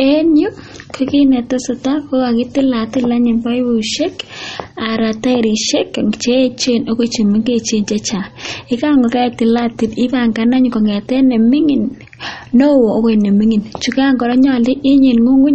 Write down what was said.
En Yu ko kit netesetai ko kakiyilayil anyun baibushek anan teirishek cheyechen akochemengechen chechang yigan kokeyilatil ibangan kongeten nemingin neon akoik nemingin chukan kora konyalu koib ngungunyek